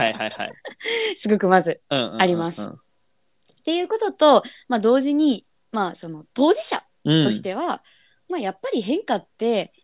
はいはいはい。すごくまずうんうんうんうんありますっていうことと、まあ、同時に、まあ、その当事者としては、まあ、やっぱり変化って